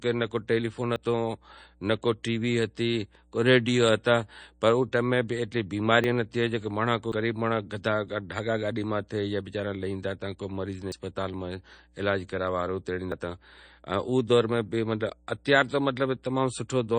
کہ نکو ٹیلیفون ہتی نکو ریڈیو ہتو اتے تو مطلب سوٹھا دور